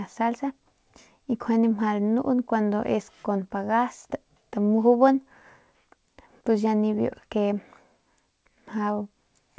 salsa y njuande mjau lanun kuandu es kun pagas tamujuban y ya nibiu que mjau